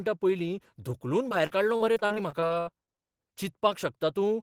पयलीं धुकलून भायर काडलो मरे तांणी म्हाका. चिंतपाक शकता तूं